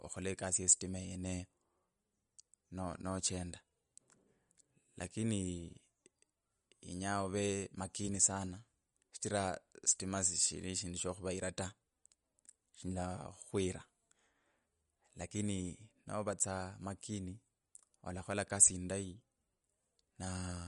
okhola ekasi ye stima yenye noo nachenda lakini inya ove makini sana shichira stima sishira shindu sho khuvaura ta shilaa khwira, lakini nova tsa makini ulakhola ekasi ndayi, na ala